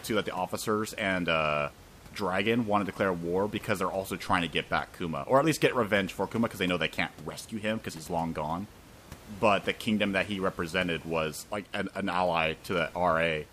too that the officers and uh, Dragon want to declare war because they're also trying to get back Kuma, or at least get revenge for Kuma because they know they can't rescue him because he's long gone. But the kingdom that he represented was like an, an ally to the RA,